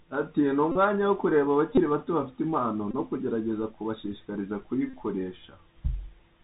Ati” Ni umwanya wo kureba abakiri bato bafite impano no kugerageza kubashishikariza kuyikoresha.